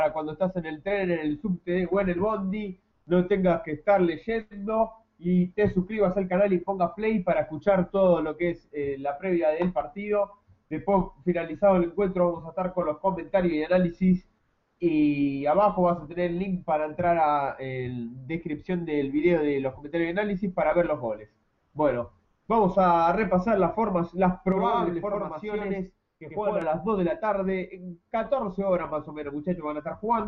cuando estás en el tren, en el subte o en el bondi, no tengas que estar leyendo y te suscribas al canal y pongas play para escuchar todo lo que es eh, la previa del partido. Después, finalizado el encuentro, vamos a estar con los comentarios y análisis y abajo vas a tener el link para entrar a la descripción del video de los comentarios de análisis para ver los goles. Bueno, vamos a repasar las formas, las probables formaciones que juegan a las 2 de la tarde, en 14 horas más o menos, muchachos van a estar jugando.